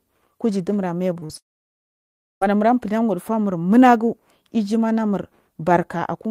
kugidumura mai bu zzhug mannamura file wudufamur munau yumanamura narks aku